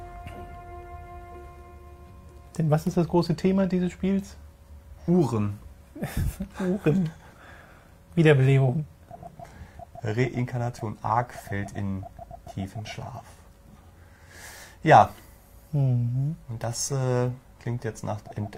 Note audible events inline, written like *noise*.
Denn was ist das große Thema dieses Spiels? Uhren. *laughs* Uhren. Wiederbelebung. Reinkarnation Arg fällt in tiefen Schlaf. Ja. Mhm. Und das äh, klingt jetzt nach End-Credits.